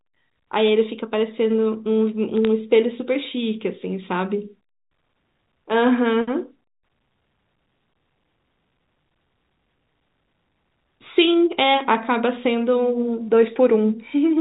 Aí ele fica parecendo um, um espelho super chique, assim, sabe? Aham. Sim, é, acaba sendo um dois por um.